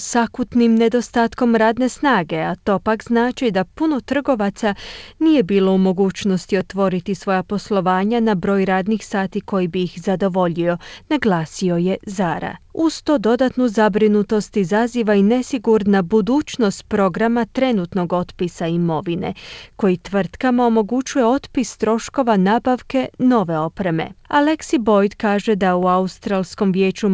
s akutnim nedostatkom radne snage, a to pak znači da puno trgovaca nije bilo u mogućnosti otvoriti svoja poslovanja na broj radnih sati koji bi ih zadovoljio, naglasio je Zara. Uz to dodatnu zabrinutost izaziva i nesigurna budućnost programa trenutnog otpisa imovine, koji tvrtkama omogućuje otpis troškova nabavke nove opreme. Alexi Boyd kaže da u Australskom vijeću